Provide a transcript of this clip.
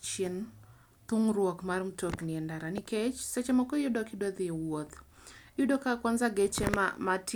chien thung'ruok mar mtokni e ndara, nikech seche moko iyudo kidwa dhi e wuoth, iyudo ka kwanza